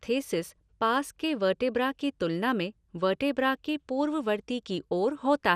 पास के वर्टेब्रा की तुलना में वर्टेब्रा के पूर्ववर्ती की ओर होता